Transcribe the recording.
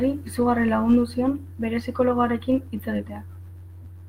izugarri lagundu zion bere psikologoarekin hitz egiteak.